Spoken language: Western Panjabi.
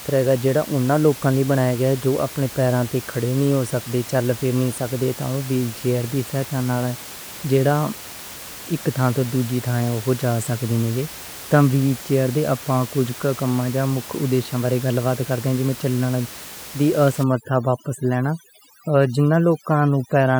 ہے، جیہڑا انہاں لوکاں لئی بنائی گیا ہے جو اپنے پیراں تے کھڑے نہیں ہو سکدے، چل پھر نہیں سکدے، تے اوہ وہیل چیئر دی سہائتا نال۔ جیہڑے اک تھاں توں دووجی تھاں نہیں جا سکدے، اوہ جا سکدے نے۔ وہیل چیئر دے اپاں کجھ کم مکھ ادیش وارے آلوچنا کردے ہاں—چلن دی اسمرتھتا وچ سہائتا لینا۔ جیہناں لوکاں نوں پیراں